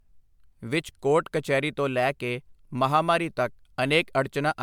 ਵਿੱਚ ਕੋਰਟ ਕਚਹਿਰੀ ਤੋਂ ਲੈ ਕੇ ਮਹਾਮਾਰੀ ਤੱਕ ਅਨੇਕ ਅੜਚਣਾਂ